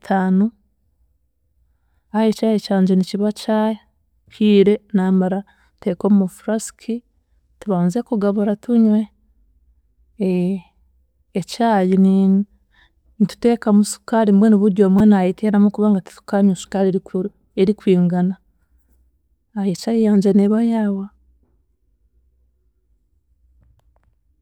ahi ekyayi kyangye nikiba kyahire naamara nteeke omu flask tubanze kugabura tunywe, ekyayi ni- nitutekamu sukaari mbwenu buryomu naayeteeramu kubanga titukanywa sukaari erikuru erikwingana, ahe chai yangye neeba yaahwa.